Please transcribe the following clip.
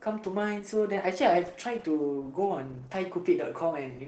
come to mind so that actually I've tried to go on Thai cupid dot com and you